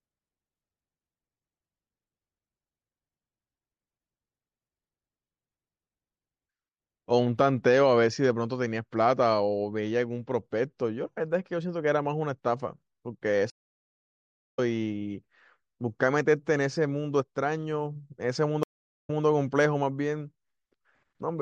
O un tanteo a ver si de pronto tenías plata o veía algún prospecto. Yo la verdad es que yo siento que era más una estafa, porque esa y buscar meterte en ese mundo extraño, ese mundo complejo más bien, no, hombre